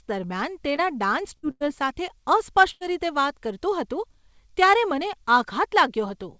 દરમિયાન તેના dance tutor સાથે અસ્પષ્ટ રીતે વાત કરતું હતું, ત્યારે મને આઘાત લાગ્યો હતો.